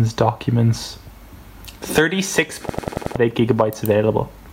documents. 36.58 gigabytes available.